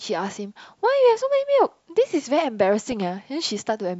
she asks him why you have so many milks this is very embarrassing ah then she start to